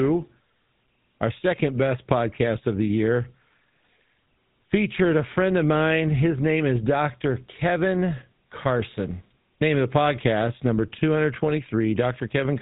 our second best podcast of the year featured a friend of mine. His name is Dr. Kevin Carson. Name of the podcast, number 223 Dr. Kevin